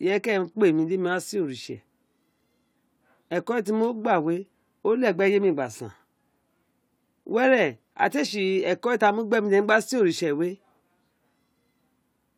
ikeren kpe pe is dremt nh sen oritse eks to mo obs we a leghe rye my aby kn wetre ira ofr ex thi leko era mu gbemi te mi gba se̱n oritsé we